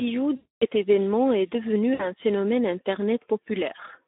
vidéo événement est devenu phénomène Internet populaire.